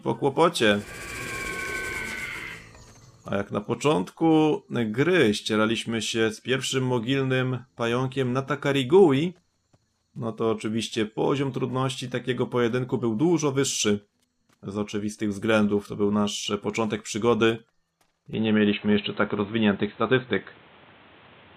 po kłopocie. A jak na początku gry ścieraliśmy się z pierwszym mogilnym pająkiem na Takarigui, no to oczywiście poziom trudności takiego pojedynku był dużo wyższy. Z oczywistych względów to był nasz początek przygody i nie mieliśmy jeszcze tak rozwiniętych statystyk.